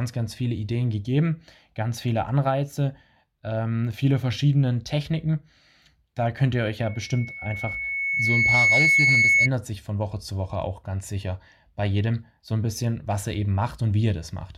ganz, ganz viele Ideen gegeben, ganz viele Anreize, ähm, viele verschiedene Techniken. Da könnt ihr euch ja bestimmt einfach so ein paar raussuchen und das ändert sich von Woche zu Woche auch ganz sicher bei jedem so ein bisschen, was er eben macht und wie er das macht.